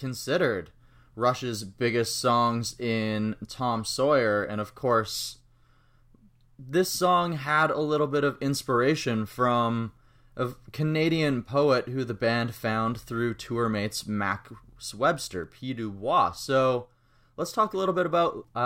considered Rush's biggest songs in Tom Sawyer. And of course, this song had a little bit of inspiration from a Canadian poet who the band found through tour mates Max Webster, Pye Dubois. So let's talk a little bit about